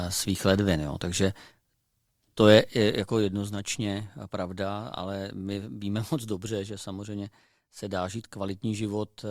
svých ledvin. Jo. Takže to je jako jednoznačně pravda, ale my víme moc dobře, že samozřejmě se dá žít kvalitní život eh,